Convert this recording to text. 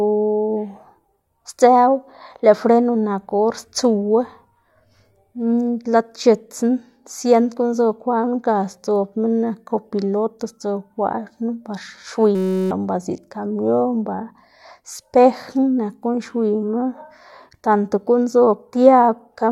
sdzëwu, lëꞌ freno nak or stsuwu, lad x̱itsna siend guꞌn zob kwa knu ga sdzob minn nak kopiloto sdzob kwaꞌ knu par xwiy gan ba ziꞌd kamion ba, spejna nak guꞌn xwiyma, tanto guꞌn zob diag